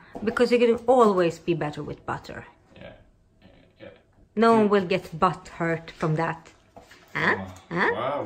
because you can always be better with butter. Yeah. yeah. No one will get butt hurt from that. Huh? Wow. Huh? Wow,